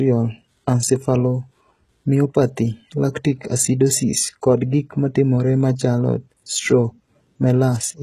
encephalomyopathy, lactic acidosis, kod gik matimore machalo strok (MELAS)